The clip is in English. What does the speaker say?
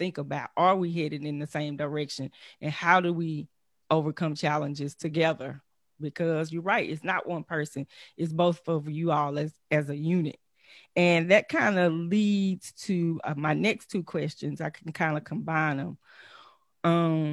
think about. Are we headed in the same direction? And how do we overcome challenges together? Because you're right, it's not one person, it's both of you all as, as a unit. And that kind of leads to uh, my next two questions. I can kind of combine them. Um,